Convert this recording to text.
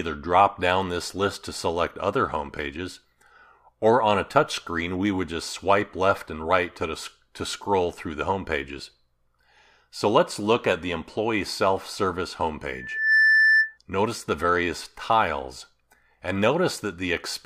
either drop down this list to select other home pages, or on a touchscreen we would just swipe left and right to, to scroll through the home pages. So let's look at the employee self-service homepage. Notice the various tiles. And notice that the expense